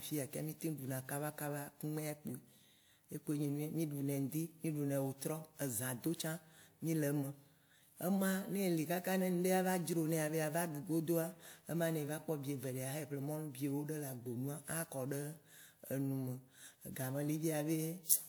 fi ya ka mì ɖu na kaba kaba, akumea kpoe. Ye kpoe nye nu, mì ɖu nɛ ŋdi, mì ɖu nɛ wetrɔ, eza do tsã mì le eme, ema ne eli kaka ne ŋɖe ava dzro, ne abe yea va ɖu godoa, ema ne eva kpɔ bieve ɖea, xea ƒle mɔlu biewo ɖe le agbo nu akɔ ɖe enu me. Ega meli via abe abe